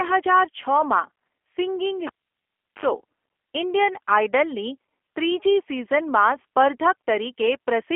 હજાર છમાં singing show 'Indian આઇડલ'ની ત્રીજી સિઝનમાં સ્પર્ધક તરીકે